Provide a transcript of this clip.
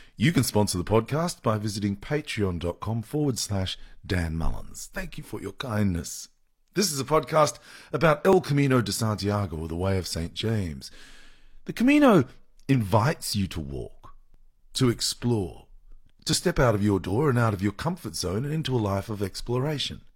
You can sponsor the podcast by visiting patreon.com forward slash Dan Mullins. Thank you for your kindness. This is a podcast about El Camino de Santiago, or the Way of St. James. The Camino invites you to walk to explore, to step out of your door and out of your comfort zone and into a life of exploration.